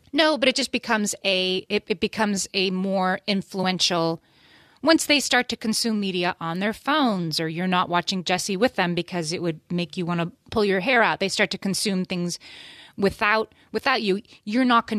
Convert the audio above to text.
No, but it just becomes a it, it becomes a more influential once they start to consume media on their phones or you're not watching Jessie with them because it would make you want to pull your hair out. They start to consume things without without you. You're not